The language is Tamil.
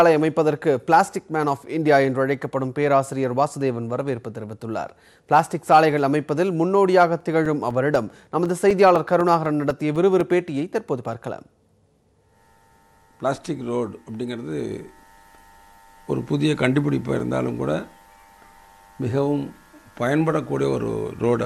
அமைப்பதற்கு பிளாஸ்டிக் மேன் ஆஃப் இந்தியா என்று அழைக்கப்படும் பேராசிரியர் வாசுதேவன் வரவேற்பு தெரிவித்துள்ளார் பிளாஸ்டிக் சாலைகள் அமைப்பதில் முன்னோடியாக திகழும் அவரிடம் நமது செய்தியாளர் கருணாகரன் நடத்திய விறுவிறு பேட்டியை தற்போது பார்க்கலாம் பிளாஸ்டிக் ரோடு அப்படிங்கிறது ஒரு புதிய கண்டுபிடிப்பு இருந்தாலும் கூட மிகவும் பயன்படக்கூடிய ஒரு ரோடு